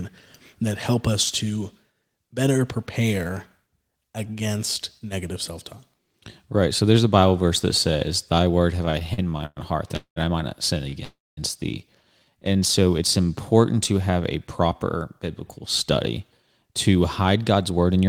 that help us to better prepare against negative self talk? Right. So there's a Bible verse that says, Thy word have I hid in mine heart that I might not sin against thee. And so it's important to have a proper biblical study to hide God's word in your